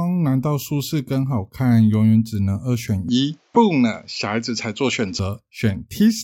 难道舒适跟好看永远只能二选一？不呢，小孩子才做选择，选 T